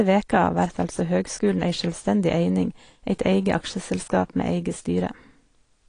veke av vert altså høgskulen ei sjølvstendig eining, eit eige aksjeselskap med eige styre.